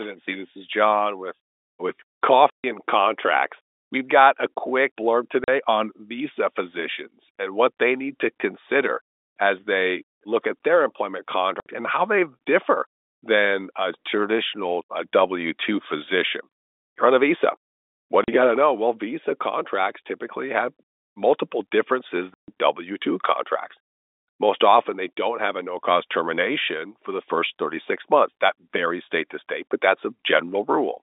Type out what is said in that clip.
residency. This is John with, with Coffee and Contracts. We've got a quick blurb today on visa physicians and what they need to consider as they look at their employment contract and how they differ than a traditional a W 2 physician. You're on a visa. What do you got to know? Well, visa contracts typically have multiple differences than W 2 contracts. Most often, they don't have a no cause termination for the first 36 months. That varies state to state, but that's a general rule.